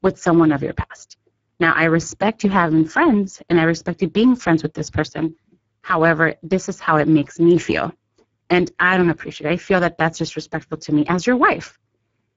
with someone of your past now, I respect you having friends and I respect you being friends with this person. However, this is how it makes me feel. And I don't appreciate it. I feel that that's disrespectful to me as your wife.